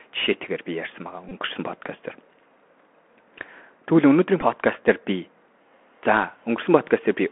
жишээтэйгээр би ярьсан байгаа өнгөрсөн подкаст дээр. Тэгвэл өнөөдрийн подкаст дээр би за өнгөрсөн подкаст дээр би